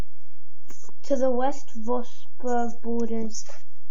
To the west Vogtsburg borders